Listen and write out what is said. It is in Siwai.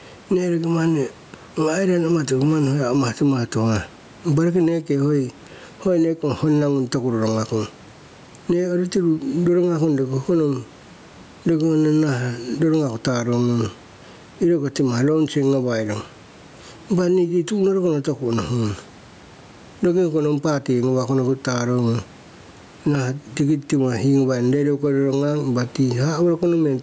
nee roki manni ong ailen ammatu ho hia ammah timah tuhah impah roki nee kee hoi neekong honna gnung toku rorongakong nee orutiru rorognakong roki hoko nong nahah rorongaku tarongong iroko timah launching gawairong impah nii tii tuhnorokono toku onohungong roki ho gnong pati gnawahkonoki tarognong naahah tiki timah yee gnawairono radio kori rorognang impah ti haahah worokono meng